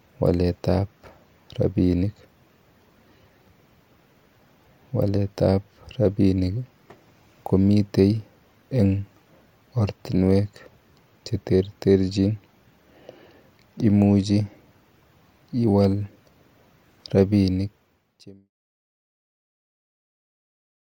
waletab rabinik. Waletab rabinik komiten en ortinuek cheterteren, imuche iwal rabinik che mi simet ih